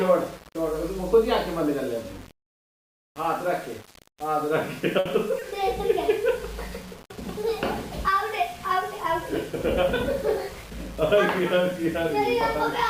छोड़ छोड़ उसको खुद ही आंखें बंद कर ले अपनी हाथ रख के हाथ रख के आउट आउट आउट